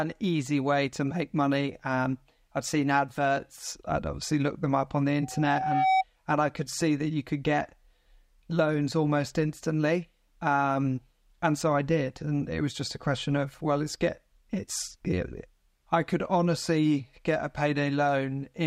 an easy way to make money. Um, I'd seen adverts. I'd obviously looked them up on the internet, and and I could see that you could get loans almost instantly. Um, and so I did, and it was just a question of well, it's get it's. It, I could honestly get a payday loan